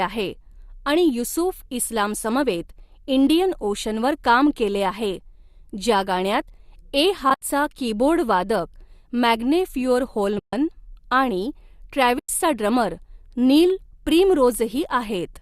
आहे आणि युसूफ इस्लामसमवेत 'इंडियन ओशन' वर काम केले आहे, ज्या गाण्यात 'ए हा'चा कीबोर्डवादक मॅग्ने फ्युअरहोल्मन आणि 'ट्रॅव्हीस'चा ड्रमर नील प्रिमरोजही आहेत.